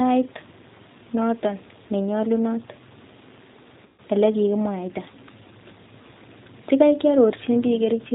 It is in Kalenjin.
sait noton ne nyolunot ele kigimwaita. Sikai ke arorjin biik kerichek